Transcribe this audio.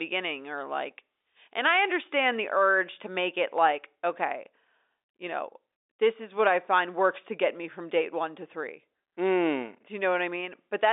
beginning are like and I understand the urge to make it like, okay, you know, this is what I find works to get me from date one to three. Mm. Do you know what I mean? But that's